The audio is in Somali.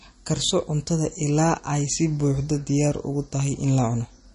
Karso cuntada ilaa ay si buuxda diyaar ugu tahay in la cuno.